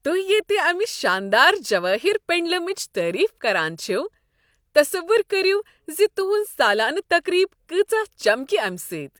توہہِ ییتہِ امہ شاندار جوٲہِر پینڈلمٕچ تعٲریٖف کران چھوٕ، تصور کریو ز تہٕنٛز سالانہٕ تقریٖب کٲژاہ چمکہ امہِ سٕتۍ۔